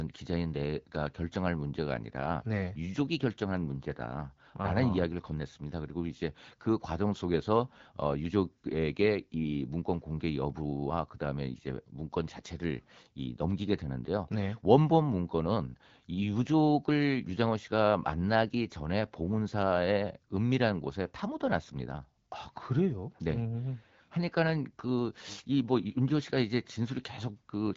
기자인 내가 결정할 문제가 아니라 네. 유족이 결정한 문제다. 라는 아. 이야기를 건넸습니다. 그리고 이제 그 과정 속에서 어, 유족에게 이 문건 공개 여부와 그다음에 이제 문건 자체를 이 넘기게 되는데요. 네. 원본 문건은 이 유족을 유장호 씨가 만나기 전에 보문사의 은밀한 곳에 파묻어 놨습니다. 아 그래요? 네. 음. 하니까는 그 이 뭐 윤지호 씨가 이제 진술이 계속 그